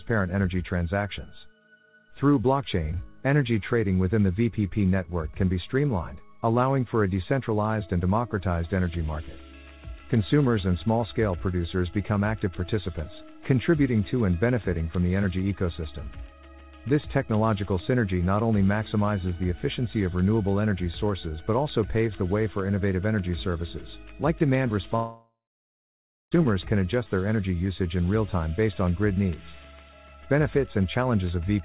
transparent energy transactions. Through blockchain, energy trading within the VPP network can be streamlined, allowing for a decentralized and democratized energy market. Consumers and small scale producers become active participants, contributing to and benefiting from the energy ecosystem. This technological synergy not only maximizes the efficiency of renewable energy sources but also paves the way for innovative energy services, like demand response consumers can adjust their energy usage in real time based on grid needs. Benefits and challenges of